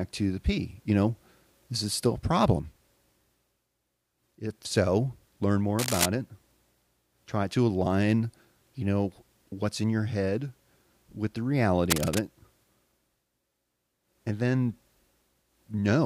to the P. You know, this is still a problem. If so, learn more about it. Try to align, you know, what's in your head with the reality of it. And then know